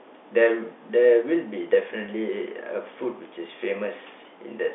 there there will be definitely a food which is famous in that